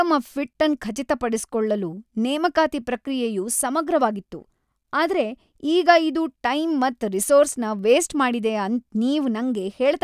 fit ಅನ್ ಖಚಿತಪಡಿಸಿಕೊಳ್ಳಲು ನೇಮಕಾತಿ ಪ್ರಕ್ರಿಯೆಯು ಸಮಗ್ರವಾಗಿತ್ತು, ಆದ್ರೆ ಈಗ ಇದು ಟೈಮ್ ಮತ್ ರಿಸೋರ್ಸ್ನ ವೇಸ್ಟ್ ಮಾಡಿದೆ ಅಂತ್ ನೀವ್ ನಂಗೆ ಹೇಳ್ತ